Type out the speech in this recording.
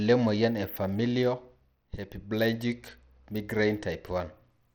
lemoyian e Familial hemiplegic migraine type 1?